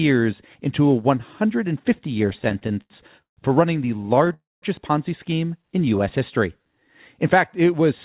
years into a 150 year sentence for running the largest Ponzi scheme in U.S. history. In fact, it was